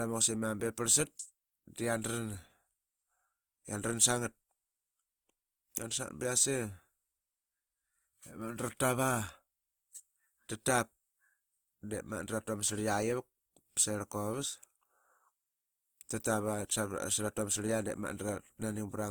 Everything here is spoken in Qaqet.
mrama qusin a bep prlsat. di yandran. yandran sangat biyase. de magat dra tava. Tatap dratu ama sirltk ivuk mrama serlka. tatava de qasa tatu ama sirlitka drananing